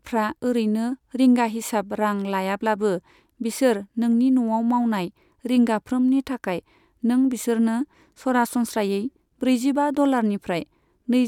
ओरैनो रिंगा हिसाब रां लायाब्लाबो, बिसोर नोंनि न'आव मावनाय रिंगाफ्रोमनि थाखाय नों बिसोरनो सरासनस्रायै ब्रैजिबा डलारनिफ्राय नैजौ